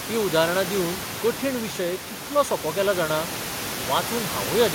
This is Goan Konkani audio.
उदाहरणां दिवन कठीण विशय कितलो सोंपो केला जाणा, वाचून हांवूय